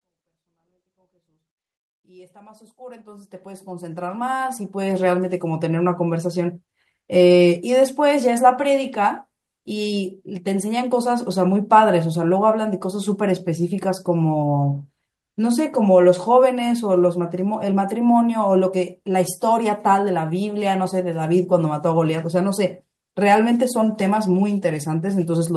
como personalmente con Jesús. Y está más oscura, entonces te puedes concentrar más y puedes realmente como tener una conversación. Eh, y después ya es la prédica y te enseñan cosas, o sea, muy padres, o sea, luego hablan de cosas súper específicas como no sé, como los jóvenes o los matrimo- el matrimonio o lo que, la historia tal de la Biblia, no sé, de David cuando mató a Goliat, o sea, no sé, realmente son temas muy interesantes, entonces lo